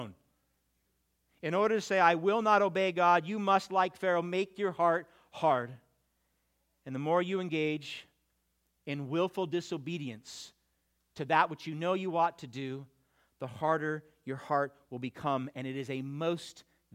own. In order to say, I will not obey God, you must, like Pharaoh, make your heart hard. And the more you engage in willful disobedience to that which you know you ought to do, the harder your heart will become. And it is a most